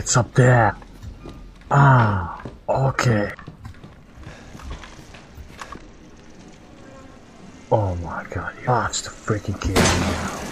it's up there. Ah, okay. Oh my god, have to freaking kill me now.